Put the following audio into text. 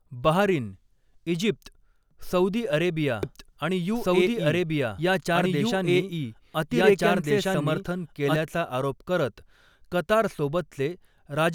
Bahrain, Egypt, Saudi Arabia आणि UAE या चार देशांनी, अतिरेक्यांचे समर्थन केल्याचा आरोप करत कतारसोबतचे